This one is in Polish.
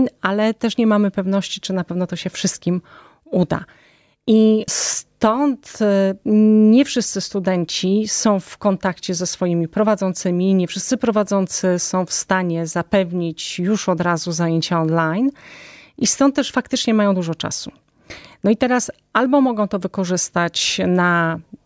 ale też nie mamy pewności, czy na pewno to się wszystkim uda. I z Stąd e, nie wszyscy studenci są w kontakcie ze swoimi prowadzącymi, nie wszyscy prowadzący są w stanie zapewnić już od razu zajęcia online i stąd też faktycznie mają dużo czasu. No i teraz albo mogą to wykorzystać na